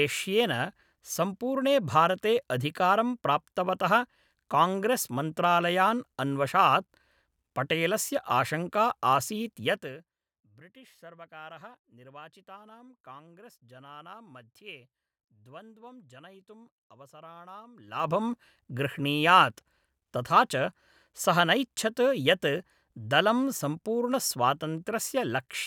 उद्देश्येन सम्पूर्णे भारते अधिकारं प्राप्तवतः काङ्ग्रेस्मन्त्रालयान् अन्वशात्, पटेलस्य आशङ्का आसीत् यत् ब्रिटिश्सर्वकारः निर्वाचितानां काङ्ग्रेस्जनानाम् मध्ये द्वन्द्वं जनयितुम् अवसराणां लाभं गृह्णीयात्, तथा च सः नैच्छत् यत् दलं सम्पूर्णस्वातन्त्र्यस्य